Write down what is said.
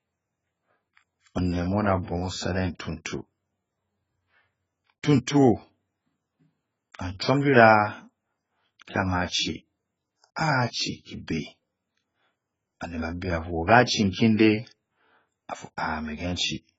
oned múiaida muom'o-sedeng wtula-tuk. ntuk-truu-o nang chuop wira wei ama'a-chii. ka-a chii kibe baned bá-bé-o bafu wa'achii nkim de. afu a'a me-we-wchii.